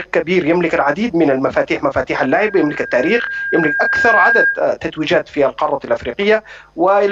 كبير يملك العديد من المفاتيح، مفاتيح اللعب، يملك التاريخ، يملك اكثر عدد تتويجات في القاره الافريقيه ولديه